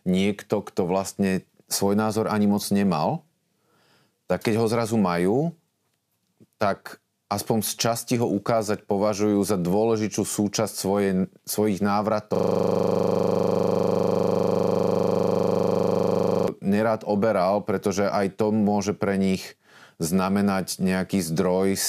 niekto, kto vlastne svoj názor ani moc nemal, tak keď ho zrazu majú, tak aspoň z časti ho ukázať považujú za dôležitú súčasť svoje, svojich návratov to nerád oberal, pretože aj to môže pre nich znamenať nejaký zdroj